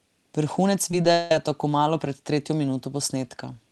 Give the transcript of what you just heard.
Vrhunec videa je tako malo pred tretjo minuto posnetka.